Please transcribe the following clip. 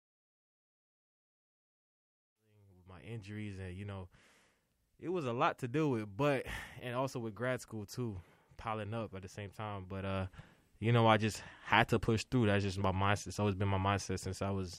having and just relying on football and healing with my injuries and you know it was a lot to deal with but and also with grad school too piling up at the same time but uh you know i just had to push through that's just my mindset it's always been my mindset since i was